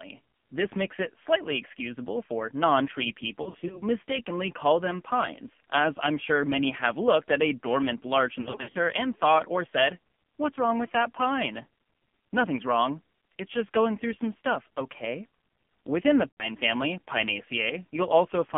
This makes it slightly excusable for non tree people to mistakenly call them pines, as I'm sure many have looked at a dormant larch in the winter and thought or said, What's wrong with that pine? Nothing's wrong. It's just going through some stuff, okay? Within the pine family, Pinaceae, you'll also